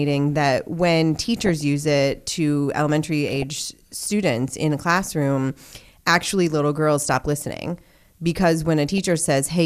that when teachers use it to elementary age students in a classroom, actually little girls stop listening because when a teacher says, "Hey,